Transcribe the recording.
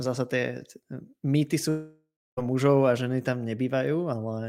zase tie mýty sú, mužov a ženy tam nebývajú, ale